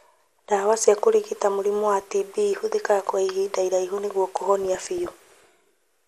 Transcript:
Ndawa cia kũrigita mũrimũ wa TB ihũthĩkaga kwa ihinda iraihu nĩguo kũhona biũ